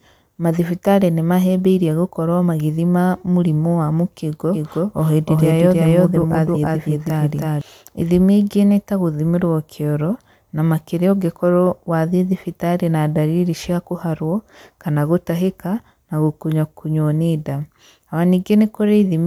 mathibitarĩ nĩ mahĩbĩirie gũkorwo magĩthima mũrimũ wa mũkingo, o hĩndĩria yothe mũndũ athiĩ thibitarĩ, ithimi ingĩ nĩ tagũthimĩrwo kĩoro, na makĩria ũngĩkorwo wathiĩ thibitarĩ na ndariri cia kũharwo, kana gũtahĩka, na gũkunywo kunywo nĩ nda, ona ningĩ nĩ kũrĩ ithimi